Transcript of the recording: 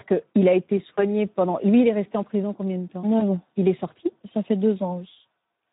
que qu'il a été soigné pendant. Lui, il est resté en prison combien de temps 9 Il est sorti Ça fait deux ans, oui